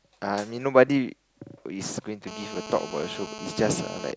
uh I mean nobody is going to give a talk about the show is just a like